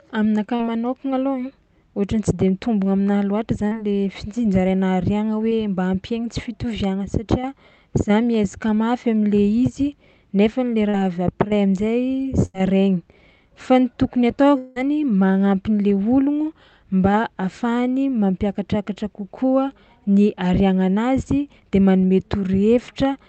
Aminakahy manôkagna alôha ai ohatran'ny tsy de mitombogna aminahy loatra zany le fitsinjariagna hariagna hoe mba hampihegny tsy fitoviàgna satria za miezaka mafy am'le izy nefany le raha avy après amin-jay zaraigna fô ny tokony ataoko zany magnampy an'le ologno mba ahafahany mampiakatrakatra kokoa ny hariagnanazy de manome torohevitra